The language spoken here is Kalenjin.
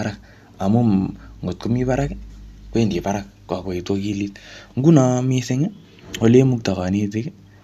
barak amun ngot komi baraki kwendi barak ak koetu okilit ngunon misingi oleimukto konetik